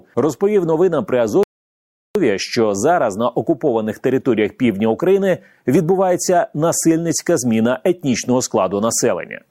розповів новинам при Азові, що зараз на окупованих територіях півдня України відбувається насильницька зміна етнічного складу населення.